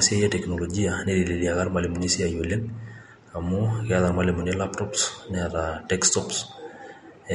enasiai e Teknologia neiteleliaka ilmalimuni esiai oleng' amu keeta ilmalimuni laptops neeta desktops